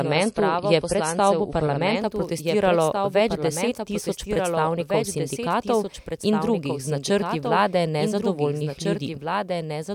razpravo poslancev v parlamentu je pred stavbo parlamenta protestiralo več deset tisoč predstavnikov sindikatov in drugih z načrti vlade nezadovoljnih ljudi.